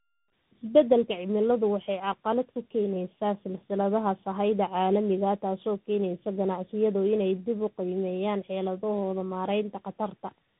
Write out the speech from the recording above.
Isbeddelka cimiladu waxay carqalad ku keenaysaa silsiladaha sahayda caalamiga ah, taasoo keenaysa ganacsiyadu inay dib u qiimeeyaan xeeladahooda maaraynta khatarta.